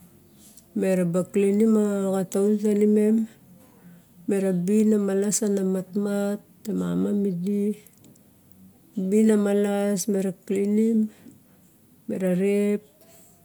Mera raba klinim a xataun tanimin, mera bin o malas ana mamat, te mama midi, bin o malas, me ra klinim, me ra rep,